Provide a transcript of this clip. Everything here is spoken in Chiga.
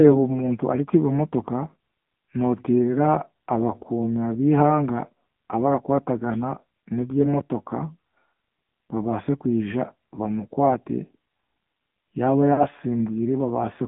Waareeba omuntu arikwiba emotoka, nooterera abakuumi abaihanga, abarakwatagana n'eby'emotoka, babaase kwija bamukwate. Yaaba yaasimbwire baabaase